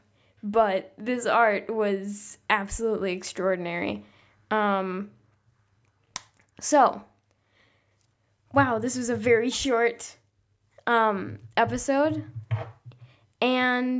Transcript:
But this art was absolutely extraordinary. Um, so, wow, this was a very short um, episode, and